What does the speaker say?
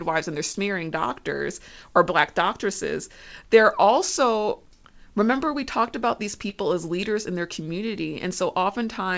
midwives and they're smearing doctors doctors or black doctresses. They're also, remember, we talked about these people as leaders in their community. And so oftentimes,